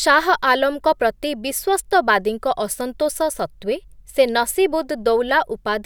ଶାହ ଆଲମଙ୍କ ପ୍ରତି ବିଶ୍ୱସ୍ତବାଦୀଙ୍କ ଅସନ୍ତୋଷ ସତ୍ତ୍ଵେ ସେ 'ନସୀବ-ଉଦ୍-ଦୌଲା' ଉପାଧି